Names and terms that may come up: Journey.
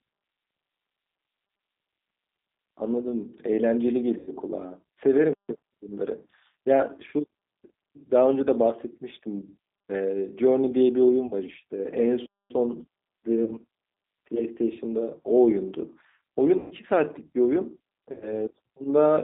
anladım. Eğlenceli geliyor kulağa. Severim bunları. Ya şu Daha önce de bahsetmiştim. Ee, Journey diye bir oyun var işte. En son aldığım PlayStation'da o oyundu. Oyun 2 saatlik bir oyun. Ee, sonunda